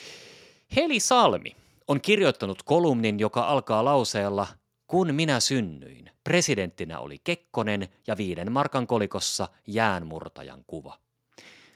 Heli Salmi on kirjoittanut kolumnin, joka alkaa lauseella kun minä synnyin, presidenttinä oli Kekkonen ja viiden markan kolikossa jäänmurtajan kuva.